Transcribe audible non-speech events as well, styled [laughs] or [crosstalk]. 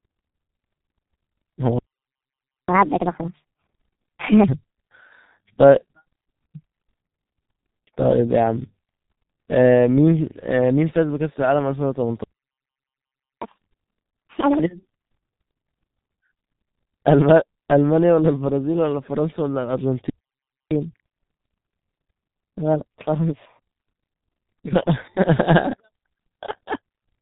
هو هبدأ كده خلاص [laughs] طيب طيب يا عم آه مين آه مين فاز بكأس العالم 2018 [laughs] ألمانيا ألم... ألمانيا ولا البرازيل ولا فرنسا ولا الأرجنتين غلط فرنسا [laughs]